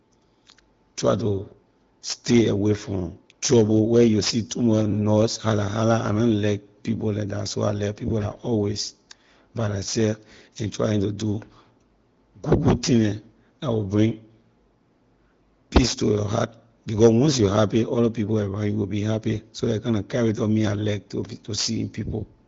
try to stay away from trouble where you will see too much noise hala hala I na like people like that so I like people la always by la she ley trying to do good good thing neh la will bring peace to your heart because once you happy other people around you will be happy so la ley kind na character me I like to be to see in people.